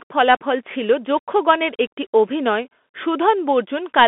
ফলাফল ছিল যক্ষগণের একটি অভিনয়, 'সুধনবর্জুন